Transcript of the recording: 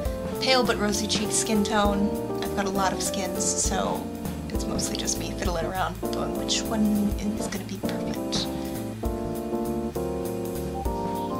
pale but rosy cheeked skin tone. I've got a lot of skins, so it's mostly just me fiddling around, going which one is going to be perfect.